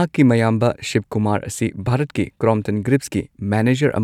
ꯃꯌꯥꯝꯕ ꯁꯤꯚꯀꯨꯃꯥꯔ ꯑꯁꯤ ꯚꯥꯔꯠꯀꯤ ꯀ꯭ꯔꯣꯝꯞꯇꯟ ꯒ꯭ꯔꯤꯚꯁꯀꯤ ꯃꯦꯅꯦꯖꯔ ꯑꯃ